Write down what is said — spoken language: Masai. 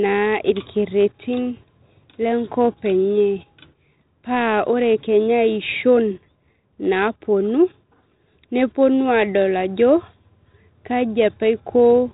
irkeretin lenkop enye paa ore kenya iishon naapuonu nepuonu aadol ajo kanji eiko